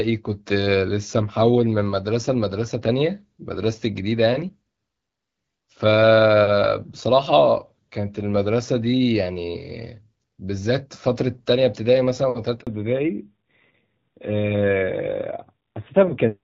كنت آه، لسه محول من مدرسه لمدرسه تانية مدرستي الجديده يعني فبصراحه كانت المدرسه دي يعني بالذات فتره تانية ابتدائي مثلا وتالتة ابتدائي آه، حسيتها كانت